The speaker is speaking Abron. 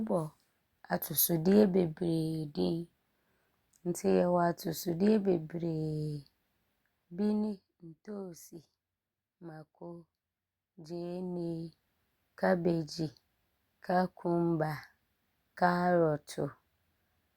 atosodeɛ bebree din nti yɛwɔ atosodeɛ bebree. Bi ne, ntoosi, mako, gyeenee, kabegyi, kakumba, kaarɔto,